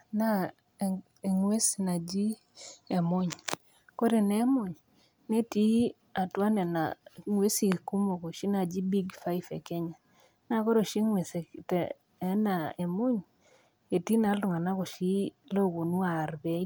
naa eng'ues najii emuny. Ore naa emuny netii atua Nena ng'uesi naaji big five te Kenya. Naa ore oshi eng'ues anaa emuny, etii oshi iltung'ana oopuonu aar pee